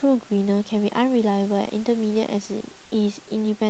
though greener can be unreliable intermittent as is independent